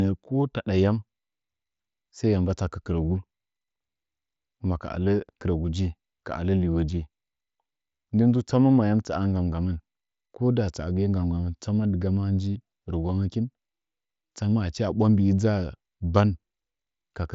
nəə wa ko toda yam sai ya mba tsakə kɨrəgu ma ka ələ kɨnəgu ji ka ələ liwo ji, tsama masə tsasa mɨn ngganuggamən koda tsaagɨye nggam nggmən tsama dɨgama nyi rigwangəkin tsama acho ɓwa mbii dʒaa ban ka